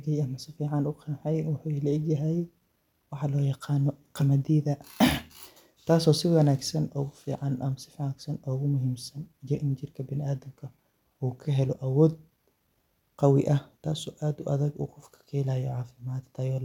eegay ama si fican uqeexay wuxuu illa egyahay waxa loo yaqaano qamadiida taaso si wanaagsan ogu fican ama si wanaagsan ogu muhiimsan jirka bini adamka uu kahelo awood qawi ah taaso uu kahelayo caafimad taya